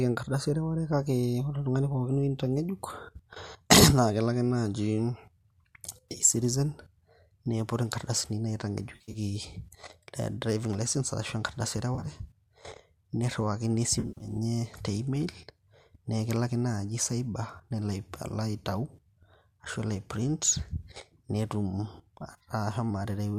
enkardasi e reware kake ore oltung`ani pookin oyieu nitang`ejuk. Na kelo ake naaji e-citizen neiput nkardasini naitang`ejukieki driving licence ashu enkardasi e reware nirriwakini esimu enye te email niaku kelo ake naaji cyber nelo alo aitayu, nelo ashu elo ai print nelo ashomo atereushore